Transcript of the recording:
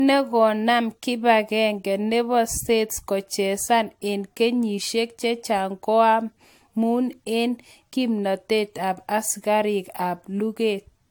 negonam Kipagenge nebo States kochesan en kenyisieg chechang koamun en kimnatet ap asigariik ap luget